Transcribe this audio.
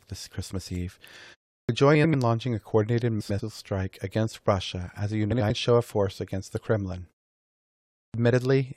this Christmas Eve to join me in launching a coordinated missile strike against Russia as a united show of force against the Kremlin. Admittedly,